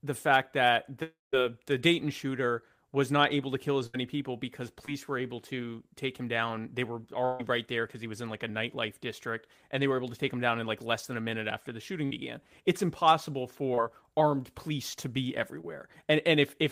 the fact that the the the Dayton shooter was not able to kill as many people because police were able to take him down. They were already right there because he was in like a nightlife district and they were able to take him down in like less than a minute after the shooting began. It's impossible for armed police to be everywhere. And and if